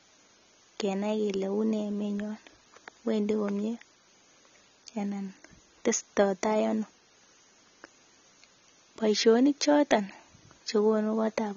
kenai kele une emenywan wendi komie anan tesotoi tai ano boishonik choton chekonu koot ap